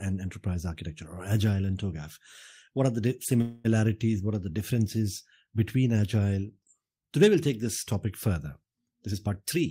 and enterprise architecture or agile and TOGAF. What are the similarities? What are the differences between agile Today we'll take this topic further. This is part three